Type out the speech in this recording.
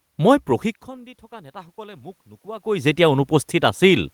মই প্ৰশিক্ষণ দি থকা নেতাসকলে মোক নোকোৱাকৈ যেতিয়া অনুপস্থিত আছিল